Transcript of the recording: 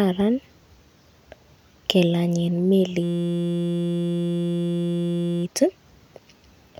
kelanyen melit